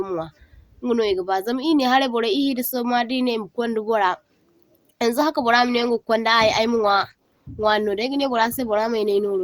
ma nwa. Zama e naiharay burrai e’da soma dinai e’ma kwaŋda burra yaŋzu haka burra manai inga ga kwaŋda ayi no ayma nwa, ay ganai burra sai burra mayno ay noro